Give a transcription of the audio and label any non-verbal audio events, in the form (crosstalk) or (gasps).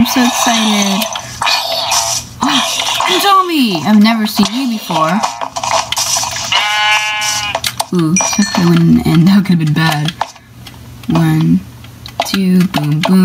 so excited. Oh, (gasps) zombie! I've never seen you before. Ooh, except I wouldn't end. That could have been bad. One, two, boom, boom,